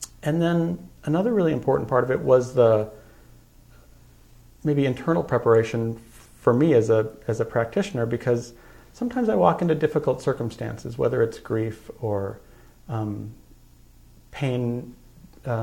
And then another really important part of it was the maybe internal preparation for me as a as a practitioner because sometimes I walk into difficult circumstances, whether it's grief or um, pain um,